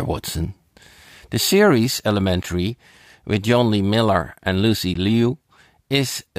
Watson. The series Elementary, with Jonny Lee Miller and Lucy Liu, is